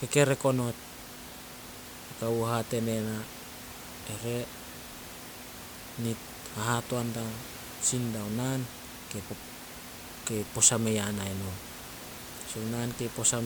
kekerek onot. Kawo hate ne na, "Ere nit hahatoan sin dao naan kei kei posa me yanai no. So naan kei posa